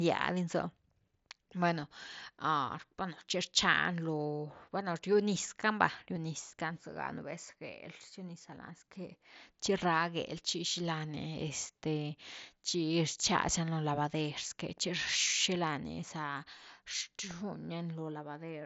rndia di ni zë, bueno bueno chi rchani lo, bueno riu niz cani va riu niz cani zega nú vez gel rsiu niza lani sque, chira gel chi xila ni este chi rchá siani lañ lavader chi xila ni zar zuña ni lo lavader